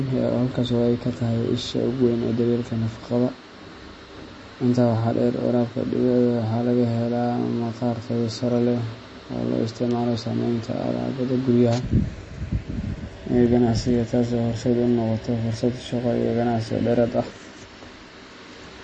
ay ka tahay isha ugu weyn ee daryeelka nafaqada. Intaa waxaa dheer, warabka dhibicda waxaa laga helaa maqaar tayo sare leh oo loo isticmaalo samaynta alaabada guryaha iyo ganacsiga, taas oo horseed u noqota fursado shaqo iyo ganacsi oo dheeraad ah.